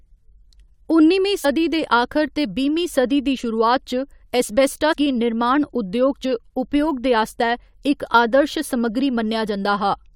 उन्निमीं सदी दे आखर ते बाह्‌मीं सदी दी शुरुआत च, एस्बेस्टास गी निर्माण उद्‌योग च उपयोग दे आस्तै इक आदर्श समग्गरी मन्नेआ जंदा हा।